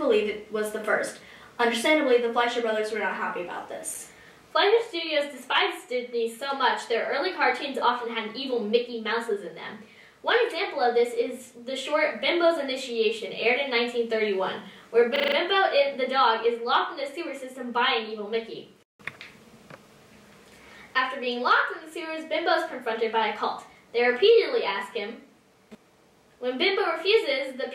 believe it was the first. Understandably, the Fleischer brothers were not happy about this. Fleischer Studios despised Disney so much, their early cartoons often had evil Mickey Mouses in them. One example of this is the short Bimbo's Initiation, aired in 1931, where Bimbo the dog is locked in the sewer system by an evil Mickey. After being locked in the sewers, Bimbo is confronted by a cult. They repeatedly ask him. When Bimbo refuses, the